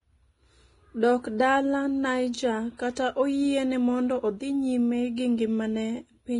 dok dala Niger kata oyiene mondo dhi nyime gi ngimane e piny